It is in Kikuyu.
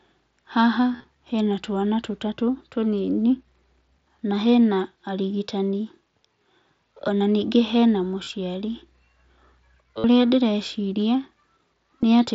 haha hena twana tũtatũ, tũnini, na hena arigitani ona ningĩ hena mũciari ũrĩa ndĩreciria, nĩatĩ